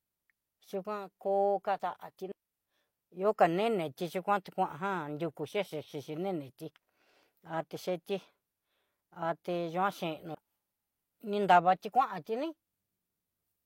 xhinguan kó kadatí ihó kanené xhi tikuian tikuan jan yukú xhexe xhixi nenetí, atichetí até noaxhi no ni nrvati kuanti ni'í.